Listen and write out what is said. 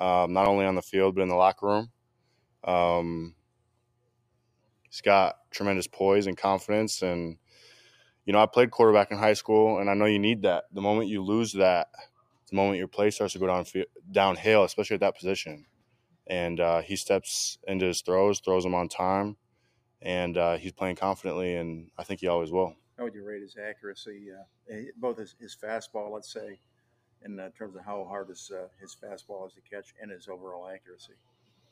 um, not only on the field but in the locker room. Um, he's got tremendous poise and confidence, and you know I played quarterback in high school, and I know you need that. The moment you lose that, the moment your play starts to go down downhill, especially at that position. And uh, he steps into his throws, throws them on time, and uh, he's playing confidently, and I think he always will. How would you rate his accuracy, uh, eh, both his, his, fastball, let's say, in uh, terms of how hard his, uh, his fastball is to catch, and his overall accuracy?